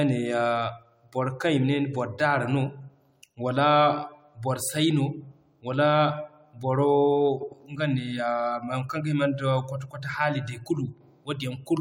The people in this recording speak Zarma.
neeya boro kaŋ ima ne boro daara no, wala boro say no, wala boro nga neeya waŋ kaŋ ga himan da kotokoto haali day kulu wadin yaŋ kulu